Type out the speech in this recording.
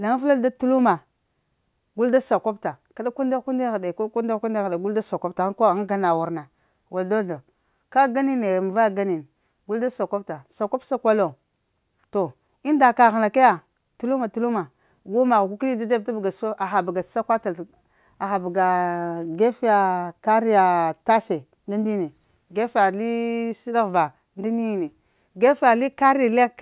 la ŋgaf lal da t'luma gul da sakwapta kaɗa kwandegh-kwandegh ɗe gul da sakwa pta? Həŋ koɓ? Hən, gani ni gana wurna gol dozlo ka? Gani ne oh monvaya ganini gul da sakwapta, sakwap-sakwa lo. To unda kagh na kaya t'luma-t'luma gu magh gu kəni da dzeb da tapga so a? Ha bəga sakwatal t aha bəga gefiya kariya tase nmda ndini gefa li səɗagh va ndandini ni gefiya likari kariya